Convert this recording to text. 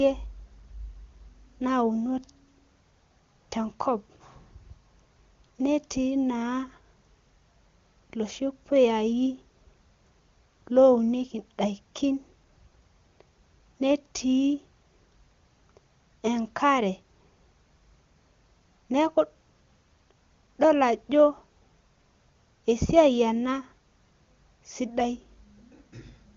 nauno tenkop. netii naa iladuoo puyai lotii. netii enkare. neemj idol ajo esiai ena. sidai.